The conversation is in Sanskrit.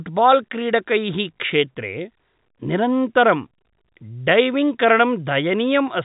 फ़ुट्बाल्क्रीडकैः क्षेत्रे निरन्तरं डैविङ्ग्करणं दयनीयम्